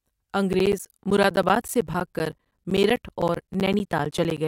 انگریز، مرادآباد سے بھاگ کر میرٹھ اور نینی تال چلے گئے۔